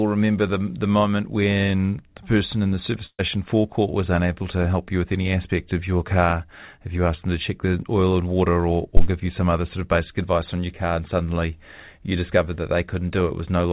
remember the, the moment when the person in the superstation forecourt was unable to help you with any aspect of your car. If you asked them to check the oil and water or, or give you some other sort of basic advice on your car, and suddenly you discovered that they couldn't do it, it was no